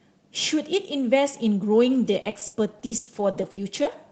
should it invest in growing the expertise for the future